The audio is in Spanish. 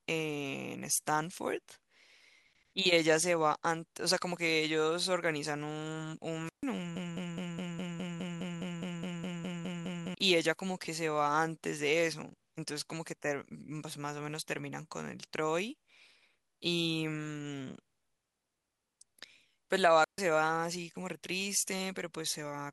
en Stanford. Y ella se va, ant- o sea, como que ellos organizan un, un bueno, un, Y ella como que se va antes de eso. Entonces como que ter- pues, más o menos terminan con el Troy. Y, mm, Pues la vaga se va así como re triste, pero pues se va